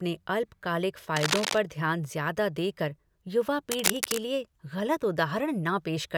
अल्पकालिक फायदों पर ध्यान ज्यादा देकर युवा पीढ़ी के लिए गलत उदाहरण न पेश